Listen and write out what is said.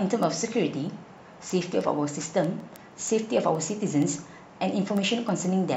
in terms of security safety of our system safety of our citizens and information concerning